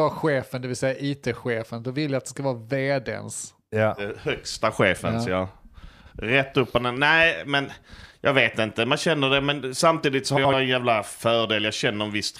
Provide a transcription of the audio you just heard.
vara chefen, det vill säga IT-chefen. Då vill jag att det ska vara VDns. Ja. Högsta chefens, ja. ja. Rätt upp och ner. Nej, men jag vet inte. Man känner det, men samtidigt så har jag en jävla fördel. Jag känner en viss